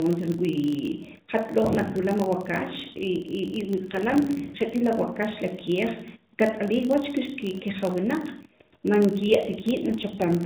entonces wi hat looq' naak awilam awakaax wi qalam je' tii la waakax la keej kat'alii wach kijawinaq man nkiye' taqkiib' nachapam